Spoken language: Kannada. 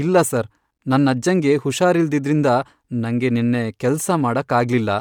ಇಲ್ಲ ಸರ್, ನನ್ ಅಜ್ಜಂಗೆ ಹುಷಾರಿಲ್ದಿದ್ರಿಂದ ನಂಗೆ ನೆನ್ನೆ ಕೆಲ್ಸ ಮಾಡಕ್ಕಾಗ್ಲಿಲ್ಲ.